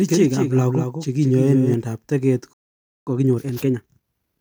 Kerichek ab lakook chekinyaen myandab teket kokakinyoor en Kenya